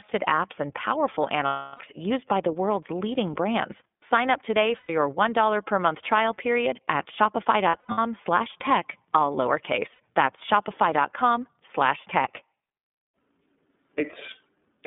trusted apps, and powerful analytics used by the world's leading brands. Sign up today your $1 per month trial period at shopify.com slash tech, all lowercase. That's shopify.com slash tech. It's